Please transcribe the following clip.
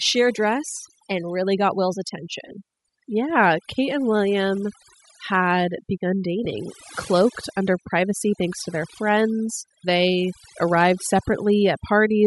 sheer dress and really got Will's attention. Yeah, Kate and William had begun dating, cloaked under privacy thanks to their friends. They arrived separately at parties